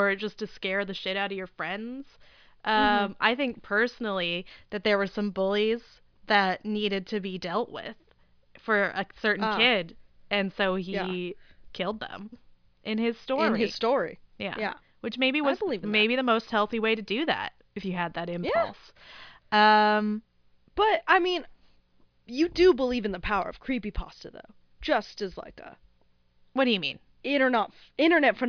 or just to scare the shit out of your friends. Um, mm-hmm. I think personally that there were some bullies that needed to be dealt with for a certain uh, kid. And so he yeah. killed them in his story. In his story. Yeah. Yeah. Which maybe was maybe the most healthy way to do that if you had that impulse. Yeah. Um, but I mean, you do believe in the power of creepypasta, though just as like a what do you mean? Internet internet